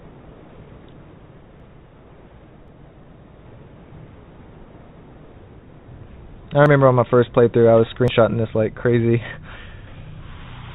I remember on my first playthrough, I was screenshotting this like crazy.